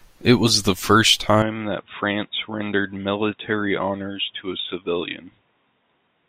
It was the first time that France rendered military honours to a civilian.